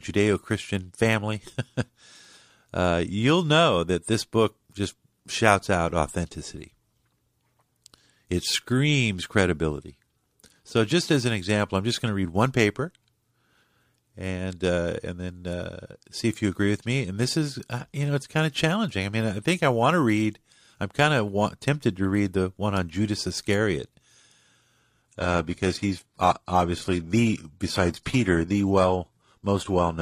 Judeo-Christian family, uh, you'll know that this book just shouts out authenticity. It screams credibility. So, just as an example, I'm just going to read one paper, and uh, and then uh, see if you agree with me. And this is, uh, you know, it's kind of challenging. I mean, I think I want to read I'm kind of wa- tempted to read the one on Judas Iscariot uh, because he's obviously the besides Peter the well most well